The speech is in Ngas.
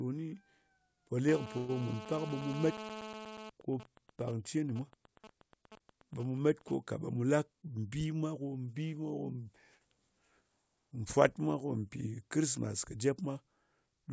po le kɨ po mùn. Pak ɓe mu met ko pangcen nyɨ mwa, ɓe mu met ko ka ɓe mu la bi mwa ko, bi mwa ko, nfwat mwa ko mpì kɨrismas kɨ jep mwa, ɗo